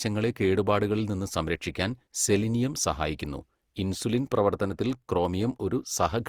കോശങ്ങളെ കേടുപാടുകളിൽ നിന്ന് സംരക്ഷിക്കാൻ സെലിനിയം സഹായിക്കുന്നു. ഇൻസുലിൻ പ്രവർത്തനത്തിൽ ക്രോമിയം ഒരു